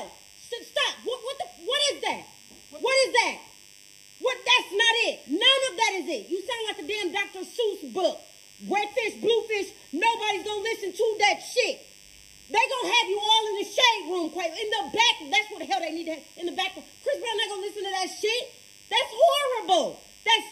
goddamn Dr. Seuss book. Redfish, bluefish, nobody's gonna listen to that shit. They gonna have you all in the shade room, in the back. That's what the hell they need to have in the back room. Chris Brown not gonna listen to that shit. That's horrible. That's